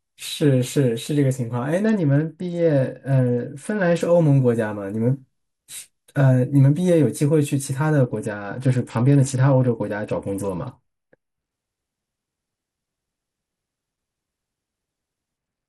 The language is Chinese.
是是是这个情况。哎，那你们毕业，呃，芬兰是欧盟国家吗？你们呃，你们毕业有机会去其他的国家，就是旁边的其他欧洲国家找工作吗？